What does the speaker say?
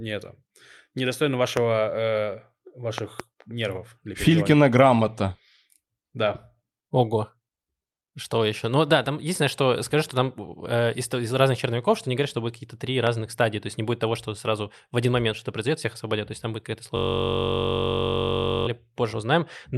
не это, недостойно вашего, э, ваших нервов. Филькина грамота. Да. Ого. Что еще? Ну да, там единственное, что скажу, что там э, из, из разных черновиков, что не говорят, что будет какие-то три разных стадии, то есть не будет того, что сразу в один момент что-то произойдет, всех освободят, то есть там будет какая-то сложная детали позже узнаем.